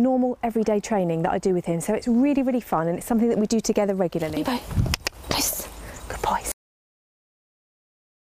normal everyday training that I do with him. So it's really, really fun and it's something that we do together regularly. Nubo, close. Good boy,